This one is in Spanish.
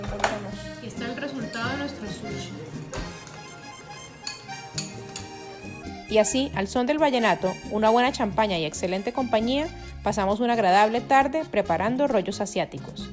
empezamos. Y está el resultado de nuestro sushi. Y así, al son del vallenato, una buena champaña y excelente compañía, pasamos una agradable tarde preparando rollos asiáticos.